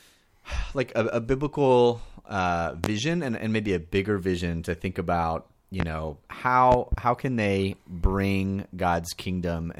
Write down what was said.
like a, a biblical uh, vision and, and maybe a bigger vision to think about you know how how can they bring god's kingdom